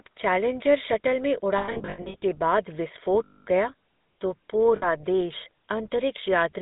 challenger shuttle में उड़ान भरने के बाद विस्फोट गया तो पूरा देश अंतरिक्ष यात्रियों